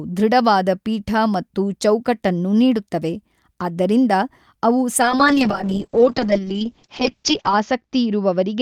ದೃಢವಾದ ಪೀಠ ಮತ್ತು ಚೌಕಟ್ಟನ್ನು ನೀಡುತ್ತವೆ, ಆದ್ದರಿಂದ ಅವು ಸಾಮಾನ್ಯವಾಗಿ ಓಟದಲ್ಲಿ ಹೆಚ್ಚಿ ಆಸಕ್ತಿಯಿರುವವರಿಗೆ